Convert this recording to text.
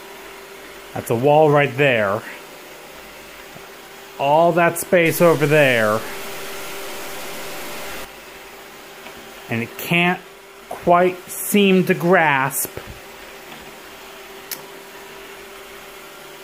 That's a wall right there. All that space over there. And it can't quite seem to grasp